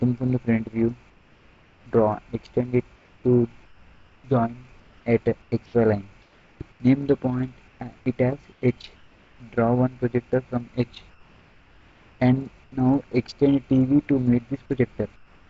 starting from the front view draw extend it to join at xy line name the point uh, it as h draw one projector from h and now extend tv to meet this projector